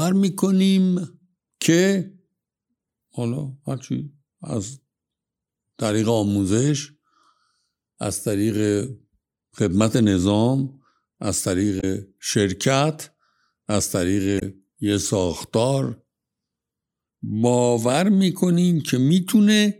میکنیم که حالا هرچی از طریق آموزش از طریق خدمت نظام از طریق شرکت از طریق یه ساختار باور میکنیم که میتونه